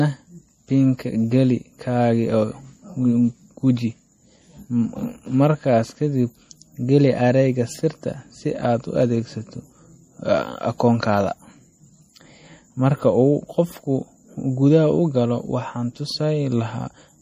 gali PIN-kaaga oo guji Markaas kadib, geli eraygaaga sirta ah si aad u gasho akoonkaaga. Marka uu qofku gudaha galo, waxaan tusayaa